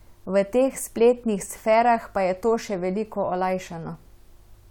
V teh spletnih sferah pa je to še veliko olajšano.